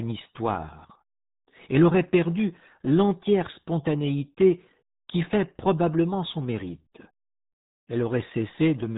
histoire. Elle aurait perdu l'entière spontanéité qui fait probablement son mérite. Elle aurait cessé de me